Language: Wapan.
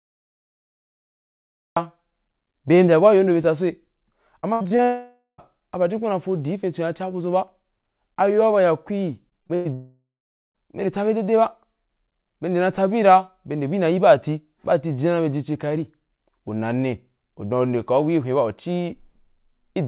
hwea ba mbya bua yondo be tsa soi, ama jian apjukun na fodi i fintswian chia budʒun ba ayoa a ba yakuī be ndi bendi tsa be dede ba be ndi na tsabuí ra be nde bui na yi baati baati jion be jichin kairi una nne dan uri nde kau bui hwen ba u chi